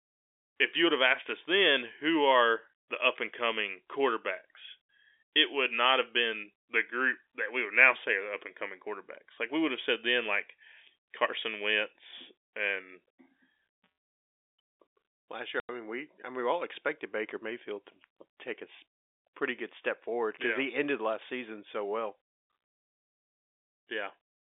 if you would have asked us then, who are the up and coming quarterbacks? it would not have been the group that we would now say are up and coming quarterbacks. Like we would have said then, like Carson Wentz and last year. mean, we I mean we all expected Baker Mayfield to take a pretty good step forward because yeah. he ended last season so well. Yeah,